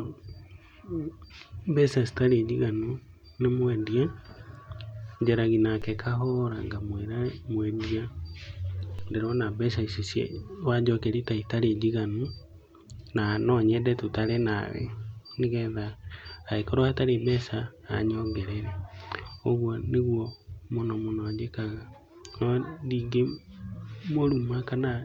mbeca citarĩ njiganu nĩ mwedia. Njaragia nake kahora ngamũĩra, ndĩrona mbeca ici wajokeria tacitarĩ njiganu, na no nyede tũtare nawe nĩgetha hangĩkorwo hatarĩ mbeca anyongerere. ũguo nĩguo mũno mũno njĩkaga. No ndĩngĩmũruma kana